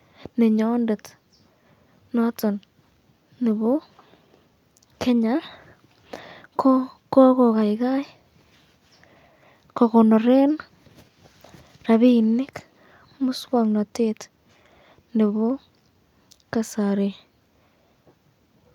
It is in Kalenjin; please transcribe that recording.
nenyondet noton nebo Kenya ko kokokaikai kikonoren rapinik muswoknotet nebo kasari